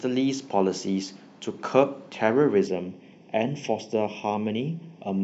Lee's policies to curb terrorism and foster harmony